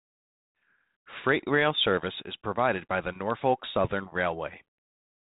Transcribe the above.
Freight rail service is provided by the Norfolk Southern Railway.